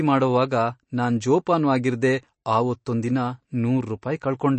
ಮಾಡೋವಾಗ ನಾನ್ ಜೋಪಾನ್ವಾಗಿರ್ದೇ, ಅವತ್ತೊಂದಿನ ನೂರ್ ರೂಪಾಯ್ ಕಳ್ಕೊಂಡೆ.